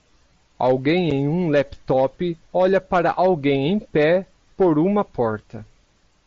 Alguém em um laptop olha para alguém em pé por uma porta